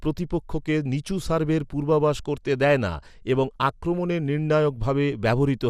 প্রতিপক্ষকে নিচু সার্ভের পূর্বাভাস করতে দেয় না এবং আক্রমণে নির্ণায়ক ভাবে ব্যবহৃত